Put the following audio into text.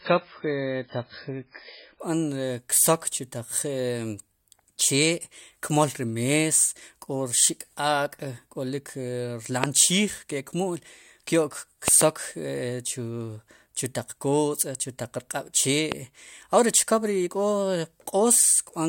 chkop ri kb'an ri sook chu taq chee' kmol ri mees k'o rxik'ak' k'olik rlaan chiij ke' kmu'l kyo'k kok chu taq kptz'a' chu taq rq'ab' chee' awor ri chkop ri ik' pq'oos kbán